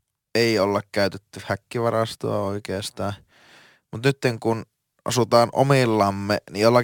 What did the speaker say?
ei olla käytetty häkkivarastoa oikeastaan. Mutta nyt kun asutaan omillamme, niin jollakin